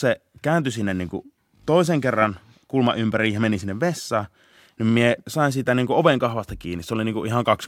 se kääntyi sinne niin kuin toisen kerran kulma ympäri ja meni sinne vessaan, niin mie sain sitä niin kuin oven kahvasta kiinni. Se oli niin kuin ihan 20